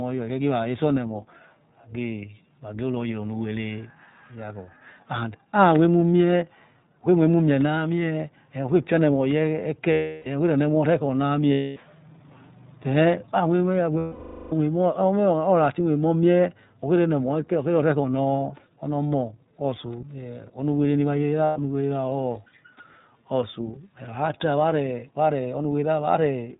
ekhejiwa retse oniemo gie wageru nage yere onuwere yakho and ha moinunie ukhe moiemimienamei who khe fionemoh oreke then ukheronie mor rekhaoni amie then khawe mie mi romor orati moi emor mie okheroni emoike or khero rekho nor onor omoh or otso then onuwerera uwerniwayere ra. Otso waraty wa re onu wery aware